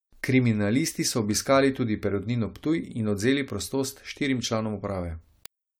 Kriminalisti so obiskali tudi Perutnino Ptuj in odvzeli prostost štirim članom uprave.